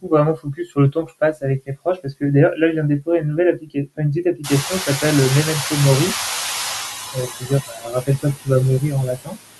coup vraiment focus sur le temps que je passe avec mes proches parce que d'ailleurs là je viens de découvrir une nouvelle application, enfin une petite application ça s'appelle euh, Memento Mori, euh, c'est-à-dire bah, rappelle-toi que tu vas mourir en latin.